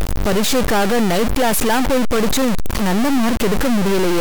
பரிட்சைக்காக night க்ளாஸ்லாம் போயி படிச்சும், நல்ல மார்க் எடுக்க முடியலயே...